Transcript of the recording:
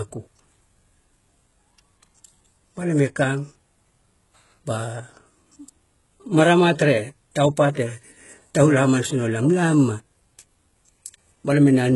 haku. Balam e kam ba, marama tere taufa te tahul hamanase nou lam, la muma, balam ena